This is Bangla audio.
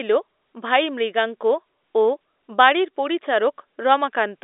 ভাই মৃগাঙ্কও বাড়ির পরিচারক রমাকান্ত